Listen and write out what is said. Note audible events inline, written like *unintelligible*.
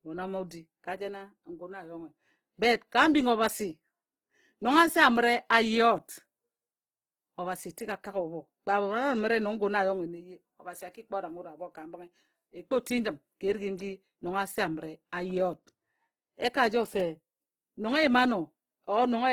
mmon mo di ka jena ngun a yonghe e bet *unintelligible* ka mbing Obhasi, nong ase amǝre a ye wut Obhasi tik a kak obho. Kpe abhon amǝre nong ngun a-yonghe nna eye Obhasi a ki kpo nang wut obho ka mbǝnghe e kpoti njǝm ka erik nji nong ase amǝre a ye wut e ka joe se nong e yima ano or *unintelligible* nong